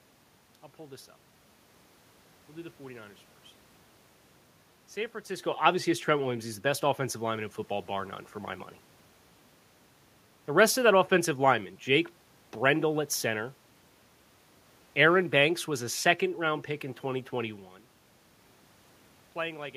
I'll pull this up. We'll do the 49ers first. San Francisco obviously is Trent Williams. He's the best offensive lineman in football, bar none, for my money. The rest of that offensive lineman, Jake Brendel at center. Aaron Banks was a second round pick in 2021, playing like